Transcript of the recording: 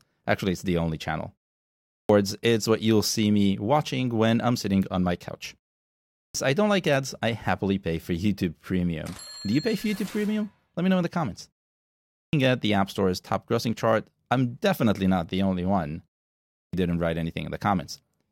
Actually, it's the only channel. words, it's what you'll see me watching when I'm sitting on my couch. I don't like ads, I happily pay for YouTube Premium. Do you pay for YouTube Premium? Let me know in the comments. at the App Store's top grossing chart, I'm definitely not the only one, didn't write anything in the comments.